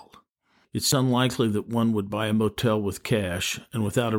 It seems unlikely that one would buy a motel with cash and without a